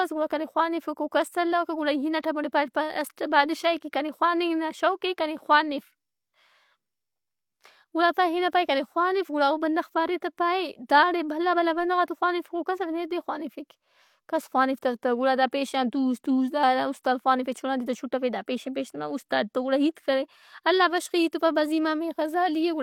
اس۔ گڑا کنے خوانفوکو کس الّوکہ۔ گڑا ہنداڑتو اسٹ بادشاہ توکنے خواننگ نا شوق ئے کنے خوانف۔ گڑا پائہہ ہنا پائہہ کنے خوانف گڑا او بندغ پارے تہ پائہہ داڑے بھلا بھلا بندغات ئے خوانِفوہ کس اف نے دے خوانفک؟ کس خوانِفتو تہ۔ گڑا دا پیشن تٗوس توس داہرا استاد خوانفے چُنات ئے چُھٹفے۔ دا پیشن پیش تما اُستاد تو گڑا ہیت کرے۔ اللہ بشخہ، ای تو پاوہ بھازی امام غزالی اے